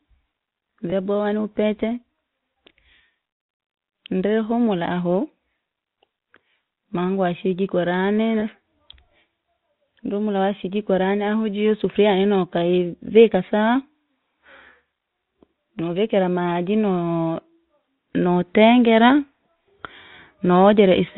vyaboha niupete, ndiri humula ahu, mangwashe ijikorane, ndiri humula washa ijiko rani ahu jiyo sufuria yani nokai vikasawa, novikira maji no- notengera! Naowjera